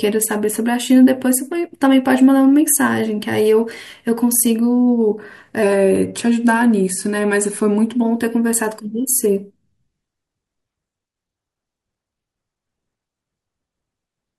queira saber sobre a China, depois você pode- também pode mandar uma mensagem, que aí eu, eu consigo, é, te ajudar nisso, né? Mas foi muito bom ter conversado com você.